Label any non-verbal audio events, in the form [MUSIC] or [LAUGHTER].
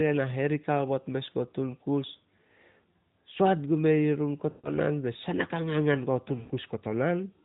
ire, na herik haobot guo tun kus, soat gume [UNINTELLIGIBLE] run kotonan, be na sanak hangangan guo tun kus kotonan.